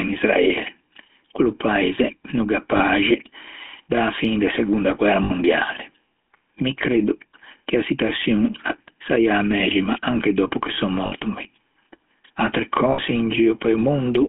in Israele. Quello paise no gh'à paxe da-a fin da segonda guæra mondiale. Mi creddo che a scituaçion a saià a mæxima anche dòppo che saiò morto mi. Træ cöse in gio pe-o mondo